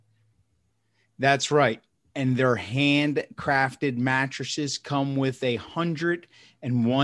That's right. And their handcrafted mattresses come with a 101